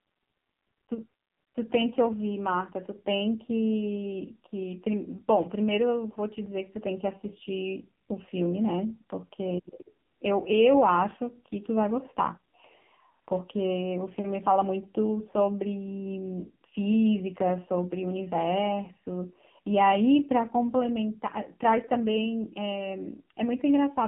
tu, tu tem que ouvir, Marta, tu tem que, que... prim- Bom, primeiro eu vou te dizer que tu tem que assistir o filme, né? Porque eu, eu acho que tu vai gostar. Porque o filme fala muito sobre física, sobre o universo. E aí, para complementar, traz também... É, é muito engraçado